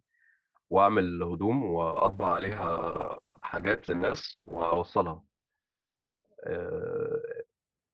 وأعمل هدوم وأطبع عليها حاجات للناس وأوصلها آه،